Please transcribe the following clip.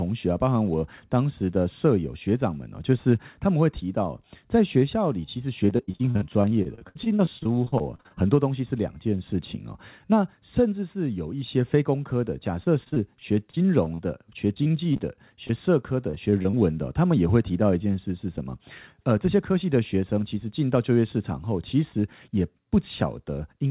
同学啊，包含我当时的舍友学长们哦，就是他们会提到，在学校里其实学的已经很专业了，可进到实务后啊，很多东西是两件事情哦。那甚至是有一些非工科的，假设是学金融的、学经济的、学社科的、学人文的，他们也会提到一件事是什么？呃，这些科系的学生其实进到就业市场后，其实也。不晓得应